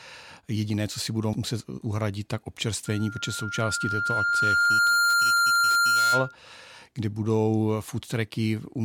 Jediné, co si budou muset uhradit, tak občerstvení, protože součástí této akce je food, Street Food Festival, kde budou food tracky